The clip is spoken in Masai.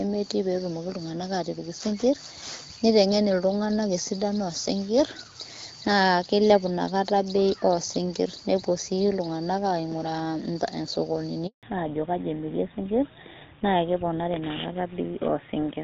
nemetii pee etumoki iltung'anak aatipik isinkirr, neiteng'en iltung'anak esidano oosinkirr naa kilepu inakata bei oo sinkirr. Nepuo sii iltung'anak aaing'uraa isokonini ajo kaji emirei isinkirr naa keponari inakata bei oo sinkirr.